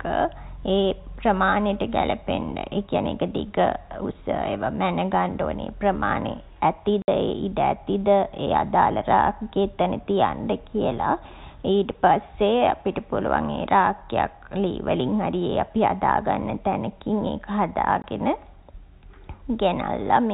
ඒ ප්‍රමාණෙට ගැළපෙන්න ඒ කියන්නේ ඒක දිග උස ඒවා මැනගන්ඩ ඕනෙ ප්‍රමාණෙ ඇතිද? ඒ ඉඩ ඇතිද? ඒ අදාළ රාක්කෙ එතන තියන්න කියලා. ඊට පස්සේ අපිට පුළුවන් ඒ රාක්කයක් ලී වලින් හරි අපි හදාගන්න තැනකින් හදාගෙන ගෙනල්ලා